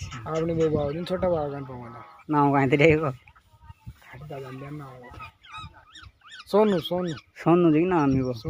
अच्छा। आपने वो बावजूद छोटा बागान पाऊंगा ना हो गाय तेरे को हट जा जान ना సోను సోను సోను దిగినా మీకు